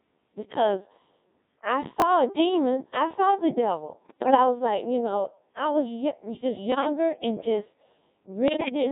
because I saw a demon, I saw the devil, but I was like, you know, I was y- just younger and just really didn't